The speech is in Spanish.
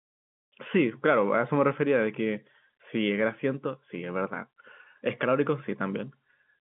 Sí, claro, a eso me refería de que si es grasiento, sí, es verdad. Es calórico, sí, también.